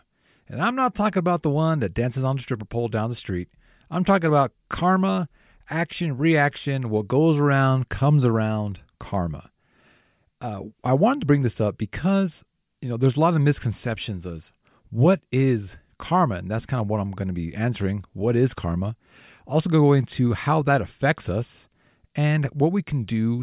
And I'm not talking about the one that dances on the stripper pole down the street. I'm talking about karma, action, reaction, what goes around comes around, karma. Uh, I wanted to bring this up because, you know, there's a lot of misconceptions as what is karma? And that's kind of what I'm going to be answering. What is karma? Also, go into how that affects us and what we can do